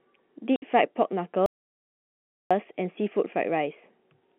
Deep Fried Pork Knuckle Fritters and Seafood Fried Rice